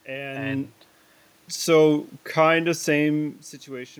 And, and so kind of same situation,